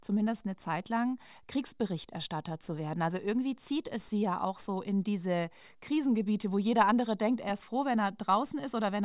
zumindest eine Zeit lang, Kriegsberichterstatter zu werden. Also irgendwie zieht es sie ja auch so in diese Krisengebiete, wo jeder andere denkt, er ist froh, wenn er draußen ist oder wenn